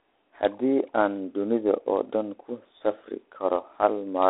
haddii aan dunida oo dhan ku safri karo hal